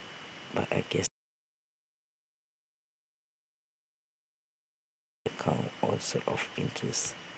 but I guess account all sorts of interests